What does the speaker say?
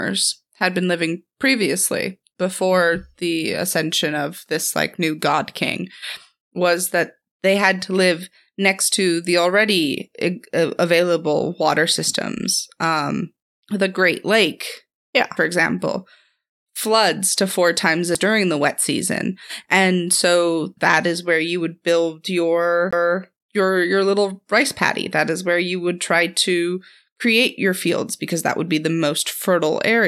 farmers had been living previously before the ascension of this like new god king was that they had to live next to the already uh, available water systems um, the great lake yeah for example floods to four times its during the wet season and so that is where you would build your your your little rice paddy that is where you would try to create your fields because that would be the most fertile